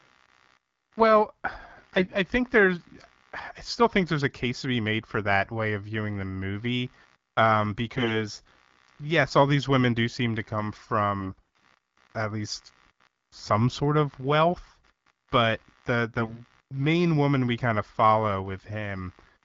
Well, I, I think there's I still think there's a case to be made for that way of viewing the movie, um, because yes, all these women do seem to come from at least some sort of wealth, but the the main woman we kind of follow with him